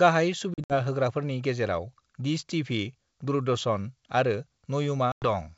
"गाहाय सुबिदा होग्राफोरनि गेजेराव डिश टिभि, दुरदर्शन आरो नयुमा दं।"